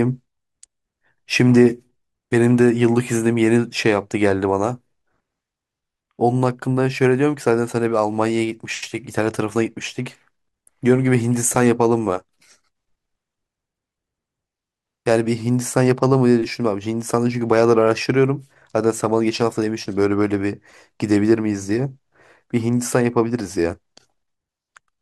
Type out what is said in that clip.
diyeyim. Şimdi benim de yıllık iznim yeni şey yaptı geldi bana. Onun hakkında şöyle diyorum ki zaten sana bir Almanya'ya gitmiştik. İtalya tarafına gitmiştik. Diyorum gibi Hindistan yapalım mı? Yani bir Hindistan yapalım mı diye düşündüm abi. Hindistan'da çünkü bayağıdır araştırıyorum. Zaten sen bana geçen hafta demiştin böyle böyle bir gidebilir miyiz diye. Bir Hindistan yapabiliriz ya.